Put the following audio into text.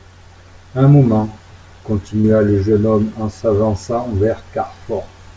Un moment, continua le jeune homme en s'avançant vers Carfor.